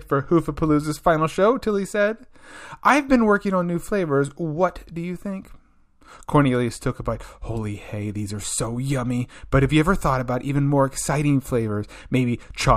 for Hoofapalooza's final show, Tilly said. I've been working on new flavors. What do you think? Cornelius took a bite. Holy hay, these are so yummy. But have you ever thought about even more exciting flavors? Maybe